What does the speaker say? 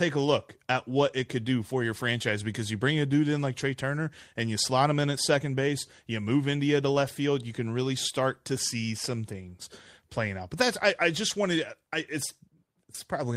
take a look at what it could do for your franchise because you bring a dude in like Trea Turner and you slot him in at second base, you move India to left field, you can really start to see some things playing out. But that's I, I just wanted I it's it's probably